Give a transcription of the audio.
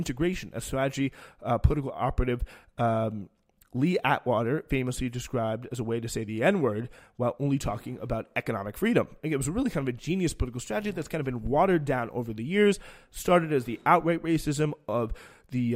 integration, a strategy uh, political operative um, Lee Atwater famously described as a way to say the N word while only talking about economic freedom. it was really kind of a genius political strategy that's kind of been watered down over the years. Started as the outright racism of the